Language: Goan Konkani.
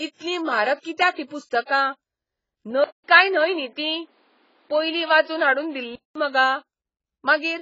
इतलीं म्हारग कित्याक हीं पुस्तकां? नवीं काय न्हय न्ही तीं? पयलीं वाचून हाडून दिल्लींच मगा? मागीर?